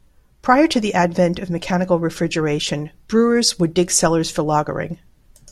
Prior to the advent of mechanical refrigeration, brewers would dig cellars for lagering.